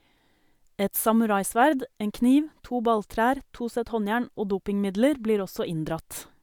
Et samuraisverd, en kniv , to balltrær, to sett håndjern og dopingmidler blir også inndratt.